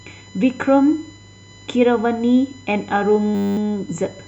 Vikram Keeravani and Aurangzeb